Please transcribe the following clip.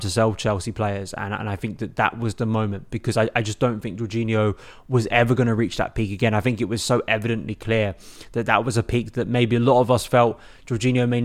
to sell Chelsea players. And, and I think that that was the moment because I, I just don't think Jorginho was ever going to reach that peak again. I think it was so evidently clear that that was a peak that maybe a lot of us felt Jorginho may